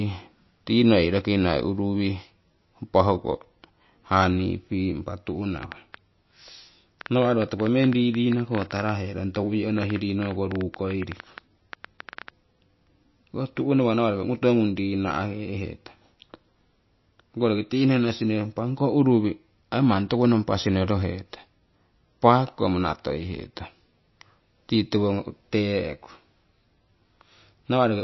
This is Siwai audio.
tii noi rokina uruwii impa hoko honeybee impa tuhnawa. Nawah ro topomeng riiriinako taraherong toku onohiri noko ruukoiriku, ho tu'nawa nawa'ko ho uuto ngung yii rii na'hetong hoko roki tii nohno sihorohetong, impa ongkoh uruwii aii manni toku nompa sinorohetong paakiko munnatoi hetong tii tiwo teehku nawa' roki